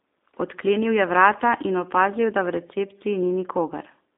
Odklenil je vrata in opazil, da v recepciji ni nikogar.